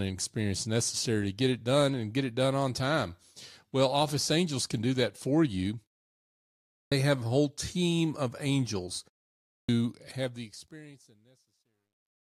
and experience necessary to get it done and get it done on time. Well, Office Angels can do that for you. They have a whole team of angels who have the experience and necessary to handle